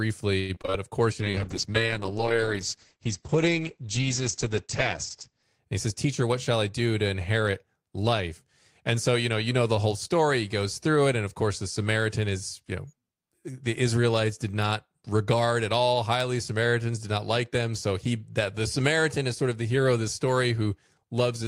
briefly. But of course, you know, you have this man, the lawyer. He's he's putting Jesus to the test. And he says, "Teacher, what shall I do to inherit life?" And so, you know, you know the whole story. He goes through it, and of course, the Samaritan is, you know, the Israelites did not regard at all highly. Samaritans did not like them. So he that the Samaritan is sort of the hero of this story who loves